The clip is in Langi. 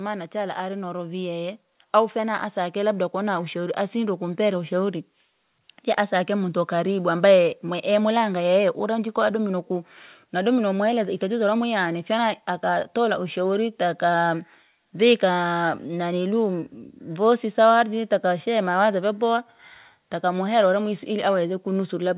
inamaana chalo ari noro vii yeye, au fyana asake labda konoushauri, asina kumpera ushauri, fye asake muntu ukaribu ambaye mweomulanga yeye ura nji koadomi nuku, nadomire nomweleza itatizo ramwi yane fyane akatola ushauri taka viika naniluu mh- vosi sawa litakashea mawazo vyaboha, takamuhera ura mwenyiswili aweze kunusuru